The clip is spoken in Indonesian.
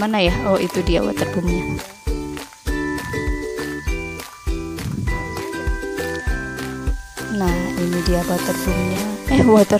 mana ya? Oh, itu dia waterboomnya. nah ini dia water waterboomnya eh water